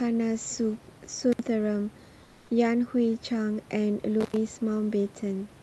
Kanagasuntheram Yan Hui Chang and Louis Mountbatten